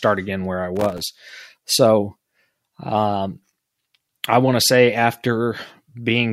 start again where I was so um, I want to say after being